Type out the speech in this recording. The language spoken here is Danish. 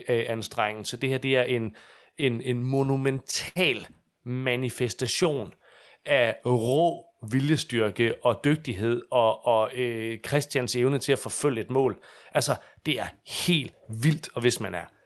øh anstrengelse. Det her det er en, en, en monumental manifestation af rå viljestyrke og dygtighed og, og øh, Christians evne til at forfølge et mål. Altså, det er helt vildt, og hvis man er